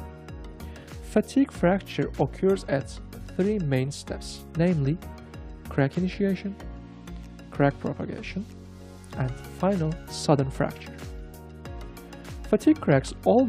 Fatigue fracture occurs at three main steps, namely crack initiation, crack propagation, and final sudden fracture. Fatigue cracks always